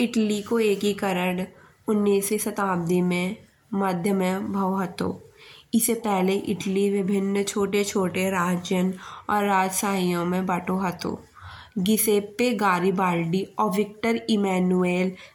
इटली को एकीकरण उन्नीसवीं शताब्दी में मध्य में भाइयो हतो। एसे पहिले इटली विभिन छोटे छोटे राज्यों और राजशाहियों में बाटो हतो। जिसे पिगारिवाल्दी और विक्टर एमेनुएल